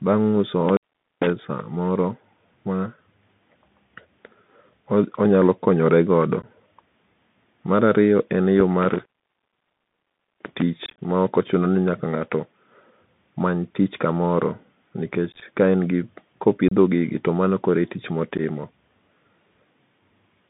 bang' uso pesa moro ma onyalo konyore godo, mar ariyo en yo mar tich ma ok ochuno ni nyaka ng'ato many tich kamoro ,nikech ka en gi kopidho gigi to mano koro e tich motimo